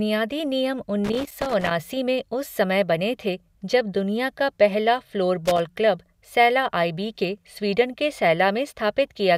बुनियादी नियम उन्नीस सौ उनासी में उस समय बने थे जब दुनिया का पहला floorball club Sala I B K. Sweden के सैला में स्थापित किया